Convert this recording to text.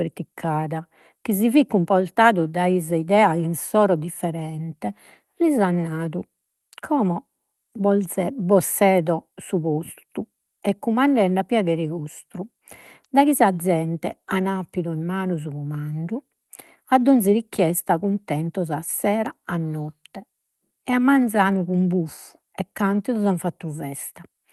criticada, chi si fit cumportadu dai sa idea insoro differente, lis at nadu, como bos bos su postu e cumandende a piaghere 'ostru. Daghi sa zente an apidu in manu su cumandu, a donzi richiesta cuntentos, a sera, a notte, e a manzanu cun buffu e cantidos an fattu festa